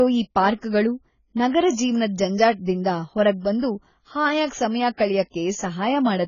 ಈ ಪಾರ್ಕ್‌ಗಳು ನಗರ ಜೀವ್ನದ ಜಂಜಾಟ್ದಿಂದ ಹೊರಗ್ಬಂದು ಹಾಯಾಗ್ ಸಮಯ ಕಳ್ಯಕ್ಕೆ ಸಹಾಯ ಮಾಡತ್ವೆ.